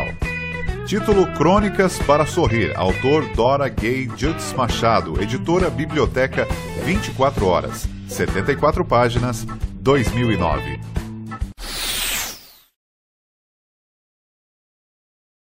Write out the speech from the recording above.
Título Crônicas para Sorrir, autor Dora Gay Jutz Machado, editora Biblioteca 24 Horas. 74 páginas, 2009.